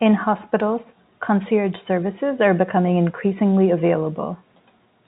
In hospitals, concierge services are becoming increasingly available.